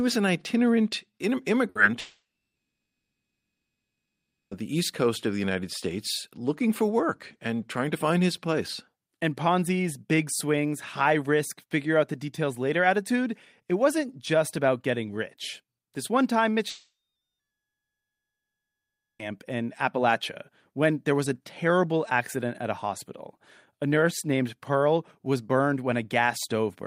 was an itinerant immigrant the east coast of the United States looking for work and trying to find his place. And Ponzi's big swings, high risk, figure out the details later attitude, it wasn't just about getting rich. This one time, Mitch camp in Appalachia when there was a terrible accident at a hospital. A nurse named Pearl was burned when a gas stove